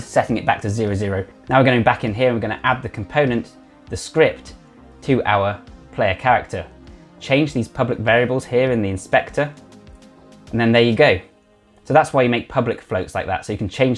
setting it back to zero, zero. Now we're going back in here and we're gonna add the component, the script, to our player character change these public variables here in the inspector, and then there you go. So that's why you make public floats like that, so you can change